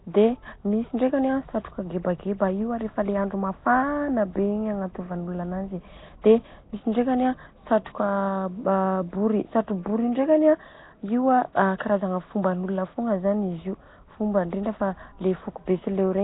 Dia misy ndrekany an satroka gebageba io an fa le andro mafana be io agnatôvan'olona ananjy. Dia misy ndrekany an a satroka a bory, bory io ndrekany an karazagna fomban'olona fogna zany izy io, fomba indrindra fa le foko betsileo regny